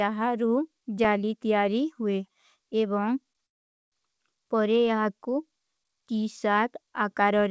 ଜାହରୂ ଜାଲୀ ତିଯାରୀ ହୁଏ। ଏବଂଗ ପରେ ଏହା କୂ କୀ ସାଥ ଆକାରରେ